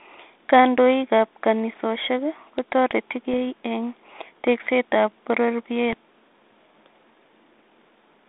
Kandoikap Kannisoshek kotoretigee en tekseetap poropyeet